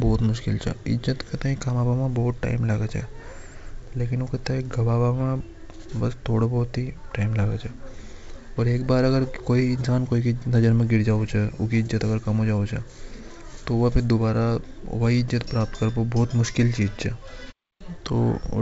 में बहुत टाइम लगे च लेकिन गवांबा में। बहुत कम टाइम लगे च ओर एक बार कोई इनसान। कोई की नजारा में गिर जावे तो वो ही इज्जत बनी रखना में बहुत